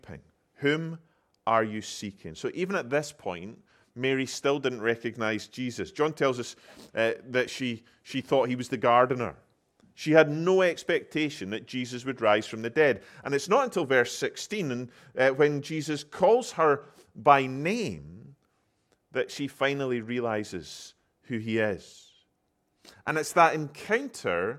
Whom are you seeking? So, even at this point, Mary still didn't recognize Jesus. John tells us uh, that she, she thought he was the gardener. She had no expectation that Jesus would rise from the dead. And it's not until verse 16 and, uh, when Jesus calls her by name that she finally realizes who he is. And it's that encounter